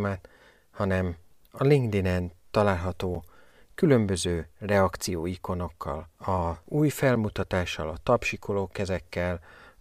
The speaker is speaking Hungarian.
hanem a LinkedIn-en található különböző reakcióikonokkal, a új felmutatással, a tapsikoló kezekkel,